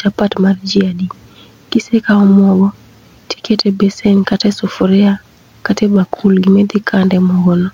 chapat mar ji adi. Kisekao mogo kikete e besen kata e sufria kata e bakul, gima idhi kande mogo no.